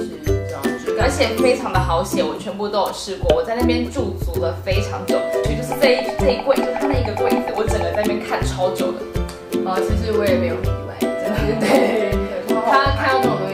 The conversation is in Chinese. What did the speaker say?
而且非常的好写，我全部都有试过。我在那边驻足了非常久，其实就是这一这一柜，就他那一个柜子，我整个在那边看超久的。呃，其实我也没有意外，真的对。他看到这种东西